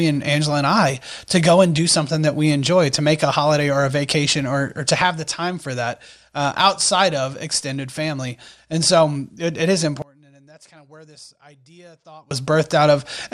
and Angela and I, to go and do something that we enjoy, to make a holiday or a vacation or, or to have the time for that uh, outside of extended family. And so um, it, it is important. And, and that's kind of where this idea thought was birthed out of.